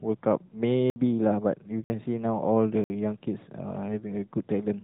World Cup maybe lah but you can see now all the young kids uh having very good talent